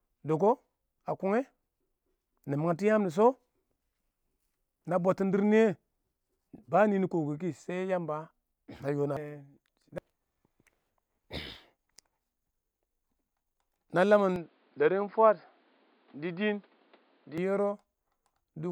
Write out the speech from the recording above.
diks a kunge nɪ mangtɔ yaam dɪ sha na bultin dɪrr niyɛ ba nɪ kʊ kʊ wɪɪn kɪ shɛ Yamba na lamɪn fwaas dɪ dɪɪn, dɪ yɪrɪb dɪ